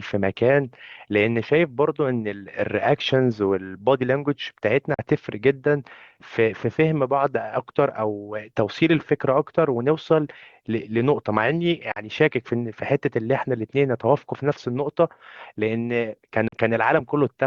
في مكان لان شايف برضو ان ال- الرياكشنز والبودي لانجوج بتاعتنا هتفرق جدا في في فهم بعض اكتر او توصيل الفكرة اكتر ونوصل ل- لنقطة مع اني يعني شاكك في إن- في حتة اللي احنا الاتنين نتوافقوا في نفس النقطة لان كان كان العالم كله اتفق